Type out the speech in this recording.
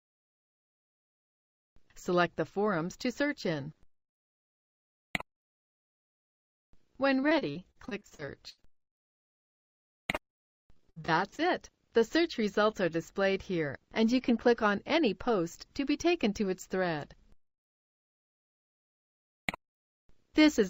Select the forums to search in. When ready, click Search. That's it! The search results are displayed here, and you can click on any post to be taken to its thread. This is